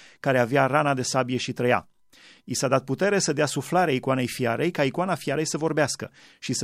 care avea rana de sabie și trăia. I s-a dat putere să dea suflare icoanei fiarei ca icoana fiarei să vorbească și să